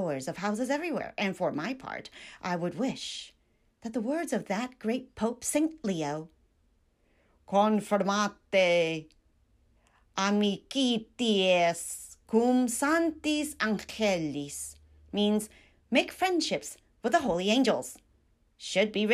doors of houses everywhere. And for my part, I would wish that the words of that great Pope St. Leo, Confirmate, Amicitias cum sanctis angelis, means make friendships with the holy angels, should be